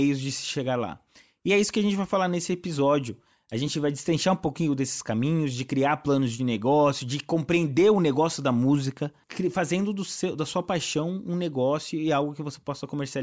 meios de se chegar lá". E é isso que a gente vai falar nesse episódio. A gente vai destrinchar um pouquinho desses caminhos, de criar planos de negócio, de compreender o negócio da música, fazendo do seu, da sua paixão um negócio e algo que você possa comercializar